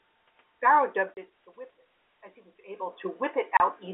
Barrow dubbed it the "Whippit", as he was able to "whip it" out